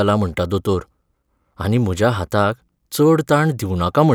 जाला म्हणटा दोतोर आनी म्हज्या हाताक चड ताण दिवनाका